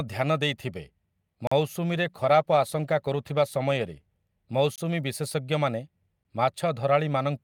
ଧ୍ୟାନ ଦେଇଥବେ, ମୌସୁମୀରେ ଖରାପ ଆଶଙ୍କା କରୁଥିବା ସମୟରେ ମୌସୁମୀ ବିଶେଷଜ୍ଞମାନେ ମାଛଧରାଳୀମାନଙ୍କୁ